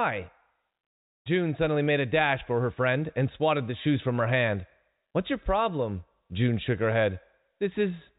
Why? June suddenly made a dash for her friend and swatted the shoes from her hand. What's your problem? June shook her head. This is.